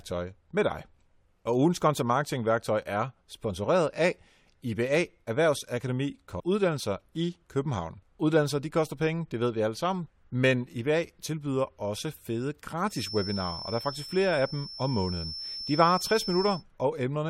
med dig. Og ugens content marketing-værktøj er sponsoreret af IBA Erhvervsakademi Kolding, uddannelser i København. Uddannelser, de koster penge, det ved vi alle sammen. Men IBA tilbyder også fede gratis webinarer, og der er faktisk flere af dem om måneden. De varer 60 minutter, og emnerne